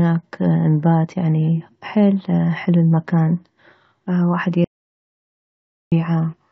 هناك نبات يعني حيل حلو المكان واحد عالطبيعة